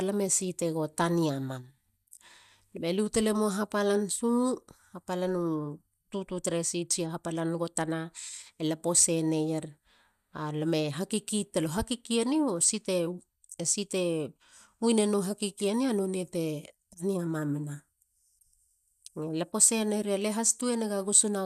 talame si togo tania mam. Lame lu talemo hapalan su. hapalan tutu tre si tsia hapalan gotana e laposei neier a lame hakiki talam. u hakiki eni. esi te win eno hakiki eni nonei te tania mamina. E laposei neier. alie hastue nega gusuna